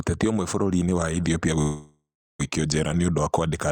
Mũteti ũmwe bũrũri-inĩ wa Ethiopia gũikio njera nĩ ũndũ wa kwandĩka